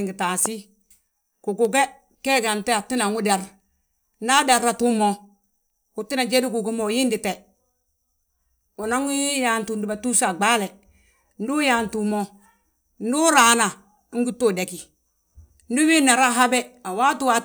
ngi taasí, giguge gee gi antéy atinan wi dar, nda adarnatu mo. Utinan jédi gugu ma uyindite, unan wi yaanti undúbatus, a ɓaale. Ndu uyaantu mo, ndu uraana, untita wi dagí, ndi win raa habe. A waati waati